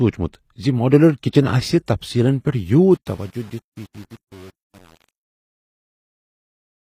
سوچمت ز modular kitchen آسہ تفصیلن پیٹھ یوت توجہ دتھ پیچیدٕ پٲٹھۍ بناونہٕ آمت۔ یہ چھ میانہ اندازہ